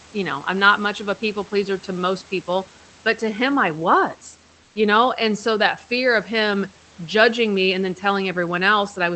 you know, I'm not much of a people pleaser to most people, but to him I was, you know, and so that fear of him judging me and then telling everyone else that I was